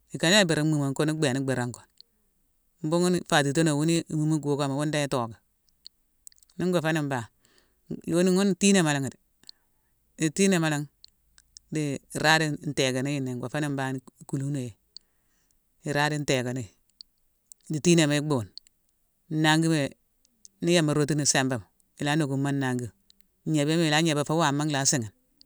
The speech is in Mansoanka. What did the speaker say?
Ikane ila bhiri mumu kune bééne bérane kune. Mbunghune fatitonowe wuni i mumu gukama, wune dan itocké. Nin go fééni mbangh, yoni ghune tiinama langhi dé. I tiinama langhi, di iradi ntéka néye né. Ngo fééni mbangh ikulune néye. Iradi ntéka néye. Ni itiinama ibuune, nnangima-é-ni yame ma rotuni simbama, ila nockumo nnangima, gnébéma ila gnébé fo waama nlha sigine.